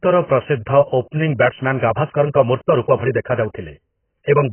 ପ୍ରସିଦ୍ଧ opening batsman ଗାଭାସ୍କରଙ୍କ ମୂର୍ତ୍ତ ରୂପ ଭଳି ଦେଖାଯାଉଥିଲେ, ଏବଂ